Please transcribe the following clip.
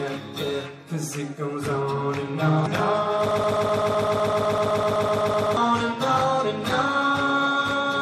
Yeah, yeah, cause it goes on and on and on on and on and on